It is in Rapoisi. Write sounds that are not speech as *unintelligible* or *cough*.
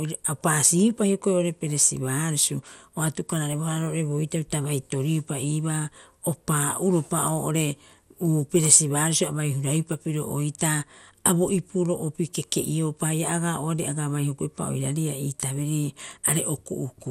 *unintelligible* a paasiiupa hioko'i oo'ore peresibaarusu o atukararebohara roo'ore boitau ta bai toriupa iibaa o pa'a'uropa oo'ore *hesitation* peresibaarusu a bai huraiupa pirio oitaa, a bo ipuro'opi keke'ioupa haia aga oari aga bai hukuepa oiraarei ii'aa ii tabiriri are o